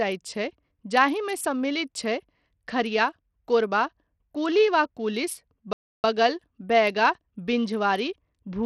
जाइत छै, जाहिमे सम्मिलित छै, खरिया, कोरबा, कुली वा कुलीस, बगल, बैगा, बिन्झवारी,